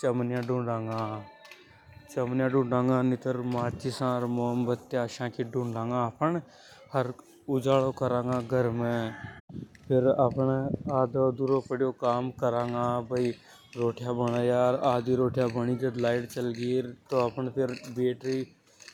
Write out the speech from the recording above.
चमनिया ढूंढूंगा। अर उजालों करेंगें घर ने। फेर आधो अधूरा काम करेंगे पढ़ियो